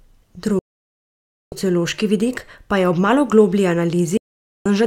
Drugi, sociološki vidik, pa je ob malo globlji analizi opazen že